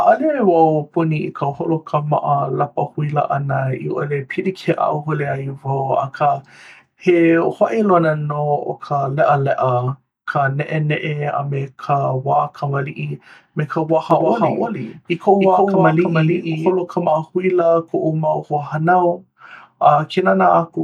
ʻaʻale wau puni i ka holo kāmaʻa lapa huila ʻana i ʻole pilikia a hāʻule ai wau akā he hōʻailona nō o ka leʻaleʻa ka neʻeneʻe, a me ka wā kamaliʻi me ka wā hauʻoli. i koʻu wā kamaliʻi holo kāmaʻa huila koʻu mau hoahānau. a ke nānā aku